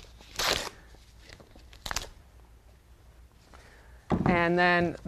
And then